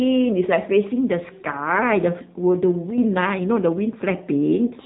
wing is like facing the sky the oh the wing ah you know the wing flapping